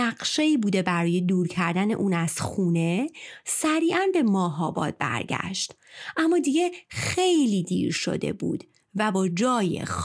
نقشه بوده برای دور کردن اون از خونه سریعا به ماهاباد برگشت اما دیگه خیلی دیر شده بود و با جای